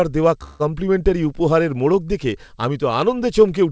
দেওয়া কম্প্লিমেন্টারি উপহারের মোড়ক দেখে আমি তো আনন্দে চমকে